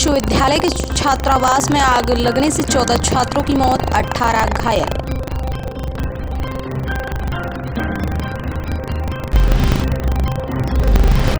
विश्वविद्यालय के छात्रावास में आग लगने से 14 छात्रों की मौत 18 घायल